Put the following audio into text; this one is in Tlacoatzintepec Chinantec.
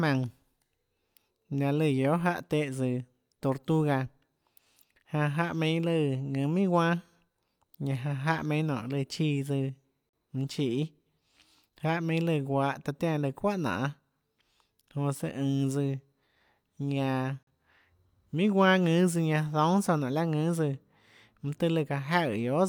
jmaønã laê lùã guiohà jáhã téhã tsøã tortuga janã jáhã meinhâ lùã ðùnâ minhà guanâ ñanã janã jáhã meinhâ lùã chiã tsøã mønã chiê jáhã meinhâ lùã guahå taã tiánã lùã çuáhà nanê jonã søã ønå tsøã ñanã minhà guanâ ðùnâ tsøã ñanã zoúâ tsouã nonê láhã ðùnâ tsøã mønâ tøhê lùã çaã jaøè guiohà